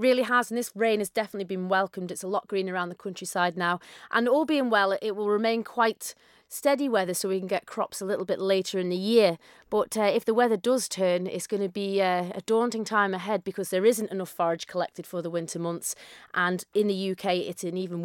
really has, and this rain has definitely been welcomed. It's a lot green around the countryside now. And all being well, it will remain quite steady weather so we can get crops a little bit later in the year. But uh, if the weather does turn, it's going to be uh, a daunting time ahead because there isn't enough forage collected for the winter months. And in the UK, it's an even